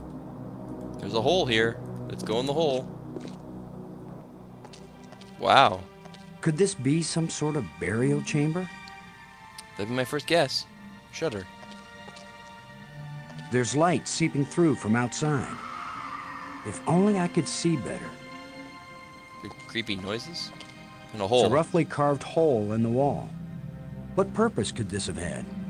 There's a hole here. Let's go in the hole. Wow. Could this be some sort of burial chamber? That'd be my first guess. Shudder. There's light seeping through from outside. If only I could see better. Your creepy noises? And a hole. It's a roughly carved hole in the wall. What purpose could this have had?